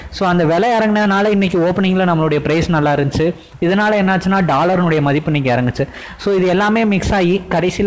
so அந்த விலை இறங்கினதுனால இன்றைக்கி ஓப்பனிங்கில் நம்மளுடைய ப்ரைஸ் நல்லா இருந்துச்சு இதனால் என்னாச்சுன்னா டாலருடைய மதிப்பு இன்றைக்கி இறங்குச்சு ஸோ இது எல்லாமே மிக்ஸ் ஆகி கடைசியில்